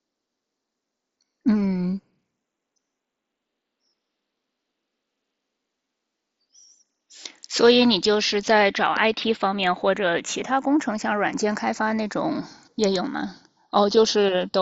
嗯，所以你就是在找 IT 方面或者其他工程，像软件开发那种也有吗？哦，就是都